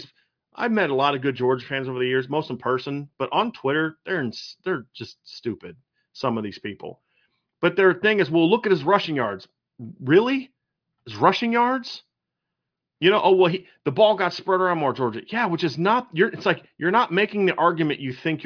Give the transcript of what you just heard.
these. I've met a lot of good Georgia fans over the years, most in person, but on Twitter, they're in, they're just stupid. Some of these people, but their thing is, well, look at his rushing yards. Really, his rushing yards? You know, oh well, he, the ball got spread around more, Georgia. Yeah, which is not you're. It's like you're not making the argument you think